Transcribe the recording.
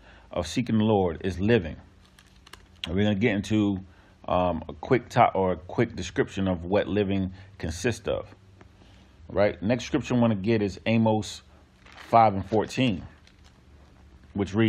of seeking the Lord is living. And we're going to get into um, a quick top or a quick description of what living consists of. Right. Next scripture I want to get is Amos 5 and 14, which